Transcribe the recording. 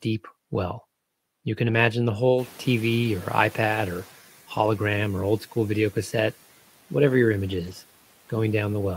deep well. You can imagine the whole TV or iPad or hologram or old school video cassette, whatever your image is, going down the